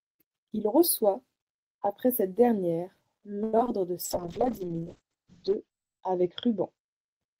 Il reçoit, après cette dernière, l'Ordre de Saint-Vladimir de avec ruban.